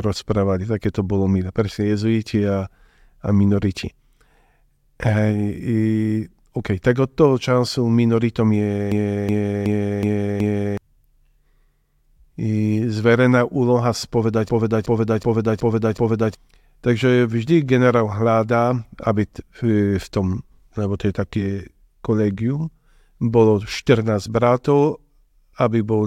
rozprávali. Také to bolo my, presne jezuiti a, a minoriti. Hej, i, OK, tak od toho času minoritom je zverená úloha spovedať Takže vždy generál hľadá, aby v tom, lebo to je také kolegium, bolo 14 bratov, aby